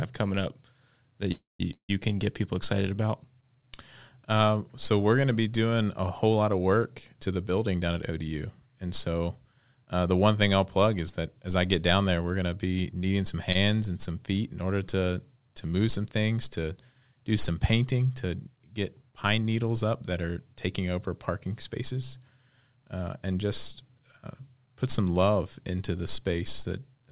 have coming up that you, you can get people excited about? Uh, so we're going to be doing a whole lot of work to the building down at ODU, and so uh, the one thing I'll plug is that as I get down there, we're going to be needing some hands and some feet in order to to move some things, to do some painting, to get pine needles up that are taking over parking spaces, uh, and just uh, put some love into the space that